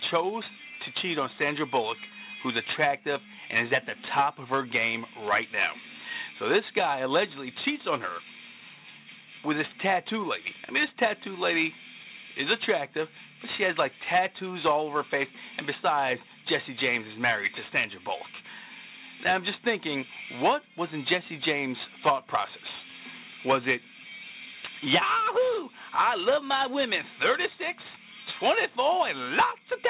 chose to cheat on Sandra Bullock, who's attractive and is at the top of her game right now. So this guy allegedly cheats on her with this tattoo lady. I mean, this tattoo lady is attractive, but she has like tattoos all over her face, and besides, Jesse James is married to Sandra Bullock. Now I'm just thinking, what was in Jesse James' thought process? Was it, Yahoo! I love my women 36? 24 and lots of